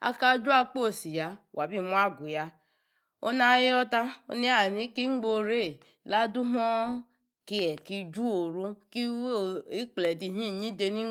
Aka jua kposi ya, wa bi muu agu ya. Onu na yoor ta neyi aha niki ingboruei yi la di moo- kei ki juo’ ru ki wii ikpledei inyiyi dei ni